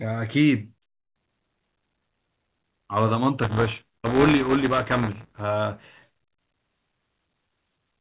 اكيد على ضمانتك يا باشا طب قول لي قول لي بقى كمل ها،